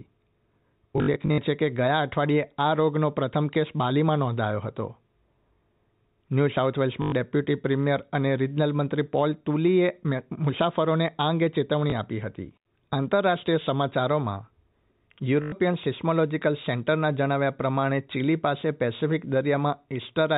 ઉલ્લેખનીય છે કે ગયા અઠવાડિયે આ રોગનો પ્રથમ કેસ બાલીમાં નોંધાયો હતો ન્યૂ સાઉથ વેલ્સમાં ડેપ્યુટી પ્રીમિયર અને રિજનલ મંત્રી પોલ તુલીએ મુસાફરોને આ અંગે ચેતવણી આપી હતી આંતરરાષ્ટ્રીય સમાચારોમાં યુરોપિયન સિસ્મોલોજીકલ સેન્ટરના જણાવ્યા પ્રમાણે ચીલી પાસે પેસિફિક દરિયામાં ઇસ્ટર